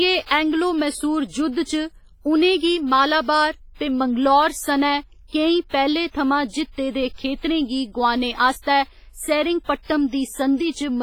Anglo Mysore जुद्ध च, उ'नें गी मालाबार ते मैंगलोर सनै केईं पैह्‌लें थमां जित्ते दे खेतरें गी गोआने आस्तै सेरिंगपट्टम दी संधि च